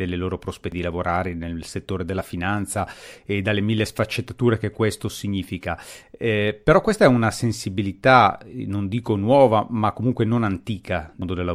delle loro prospettive di lavorare nel settore della finanza e dalle mille sfaccettature che questo significa. Eh, però questa è una sensibilità, non dico nuova, ma comunque non antica mondo del